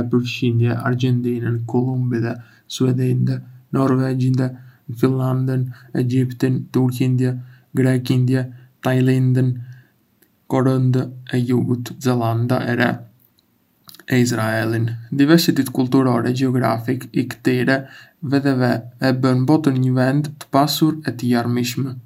përfshijndë Argjentindën, Kolumbindë, Suedindë, Norvegjindë, Finlandën, Egjiptin, Turqindë, Greqindë, Tajlandën, Korendë e Jugut, Zelanda e Re, e Izraelin. Diversiteti kulturor e gjeografik i këtyre vedhéve e bën botën një vend të pasur e të larmishëm.